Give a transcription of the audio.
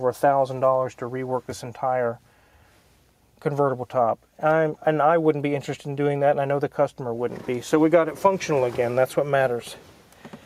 a thousand dollars to rework this entire convertible top. I'm, and I wouldn't be interested in doing that, and I know the customer wouldn't be. So we got it functional again. That's what matters.